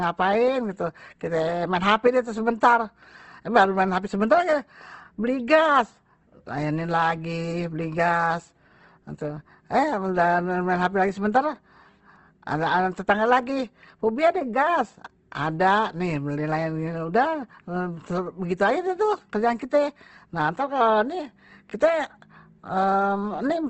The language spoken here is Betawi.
ngapain, kite maen hape sebentar eh baru maen hape sebentar beli gas. ngelayanin lagi beli gas. eh udah maen hape lagi sebentar ada tetangga lagi pok biye ada gas, ada nih ngelayanin lagi, udah begitu aje deh tuh kerjaan kite, nah ntar kite